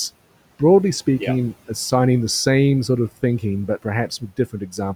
broadly speaking, yeah. assigning the same sort of thinking, but perhaps with different examples